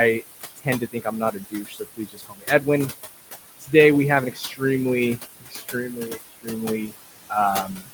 I tend to think I'm not a douche, so please just call me Edwin. Today we have an extremely, extremely, extremely um,